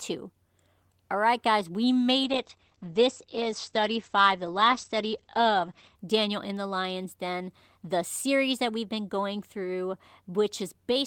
All right, guys, we made it. This is study five, the last study of Daniel in the Lion's Den, the series that we've been going through, which is based